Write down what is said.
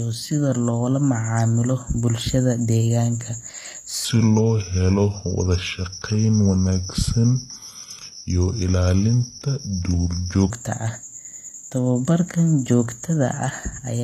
sida loola macamilo bulshada deeganka, tababrkan